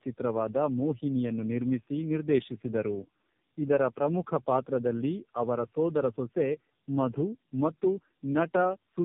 ಚಲನಚಿತ್ರವಾದ ಮೋಹಿನಿಯನ್ನು ನಿರ್ಮಿಸಿ, ನಿರ್ದೇಶಿಸಿದರು, ಇದರ ಪ್ರಮುಖ ಪಾತ್ರದಲ್ಲಿ ಅವರ ಸೋದರ ಸೊಸೆ ಮಧು ಮತ್ತು ನಟ